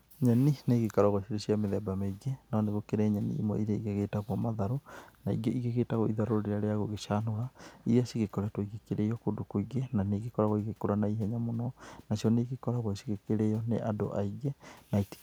Nyeni nĩ igĩkoragwo cirĩ cia mĩthemba mĩingĩ no nĩgũkĩrĩ nyeni imwe iria igĩtagwo matharũ, na ingĩ igĩgĩtagwo itharũ rĩrĩa rĩa gũgĩcanũra iria igĩkoretwo igĩkĩrĩo kũndũ kũingĩ. Na nĩ ĩgĩkoragwo igĩgĩkora ihenya mũno nacio nĩ cigĩkoragwo cigĩkĩrĩo nĩ andũ aingĩ na itikĩrĩ